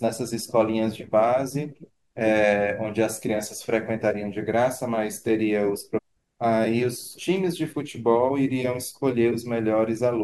nessas escolinhas de base, eh, onde as crianças frequentariam de graça, mas teria os aí os times de futebol iriam escolher os melhores